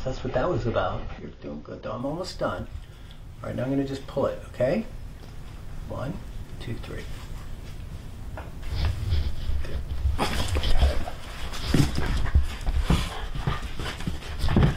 That's what that was about. You're doing good, though. I'm almost done. All right, now I'm going to just pull it, okay? One, two, three.